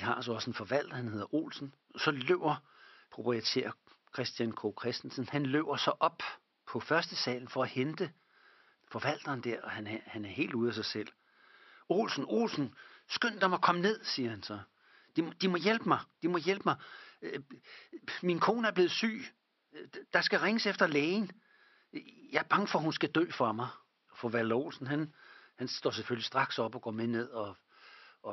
har så også en forvalter, han hedder Olsen. Så løber proprietær Christian K. Christensen, han løber så op på første salen for at hente forvalteren der, og han, han er helt ude af sig selv. Olsen, Olsen, skynd dig at komme ned, siger han så. De, må, de må hjælpe mig, de må hjælpe mig. Øh, min kone er blevet syg. Øh, der skal ringes efter lægen. Jeg er bange for, at hun skal dø for mig for Val Olsen, han, han står selvfølgelig straks op og går med ned og,